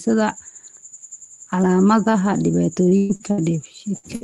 dhimista calaamadaha dhibaatooyinka dheefshiidka.